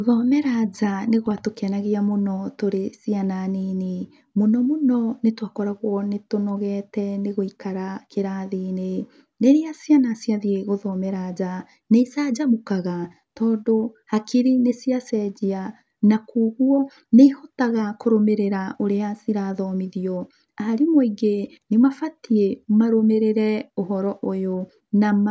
Gũthomera nja nĩ gwatũkenagia mũno tũrĩ ciana nini. Mũno mũno nĩ twakoragwo nĩ tũnogete nĩ gũikara kĩrathi-inĩ. Rĩrĩa ciana ciathiĩ gũthomera nja, nĩ icanjamũkaga tondũ hakiri nĩ ciacenjia, na koguo, nĩ ihotaga kũrũmĩrĩra ũrĩa cirathomithio. Arimũ aingĩ nĩ mabatiĩ marũmĩrĩre ũhoro ũyũ, na